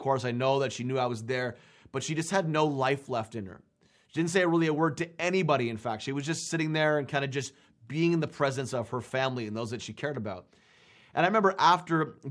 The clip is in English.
course. I know that she knew I was there, but she just had no life left in her. She didn't say really a word to anybody, in fact. She was just sitting there and kind of just being in the presence of her family and those that she cared about. And I remember after